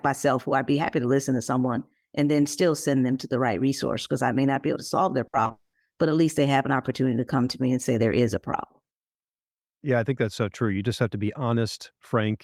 myself, who I'd be happy to listen to someone and then still send them to the right resource because I may not be able to solve their problem, but at least they have an opportunity to come to me and say there is a problem. Yeah, I think that's so true. You just have to be honest, frank,